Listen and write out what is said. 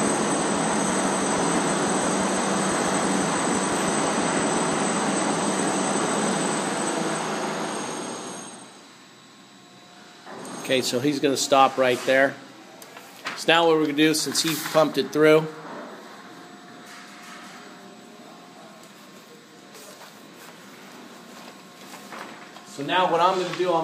Okay, so he's going to stop right there. So now what we're going to do, since he pumped it through, So now what I'm going to do on